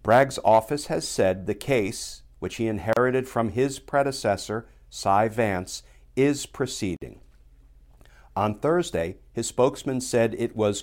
Bragg's office has said the case, which he inherited from his predecessor, Cy Vance, is proceeding. On Thursday, his spokesman said it was,